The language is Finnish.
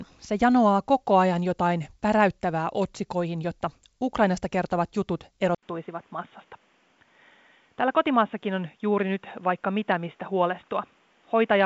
Se janoaa koko ajan jotain päräyttävää otsikoihin, jotta Ukrainasta kertovat jutut erottuisivat massasta. Täällä kotimaassakin on juuri nyt vaikka mitä mistä huolestua. Hoitajapula,